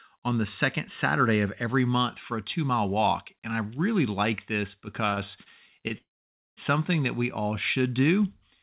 on the second Saturday of every month for a two mile walk. And I really like this because it's something that we all should do